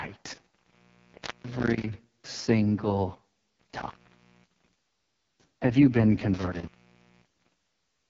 right single Have you been converted?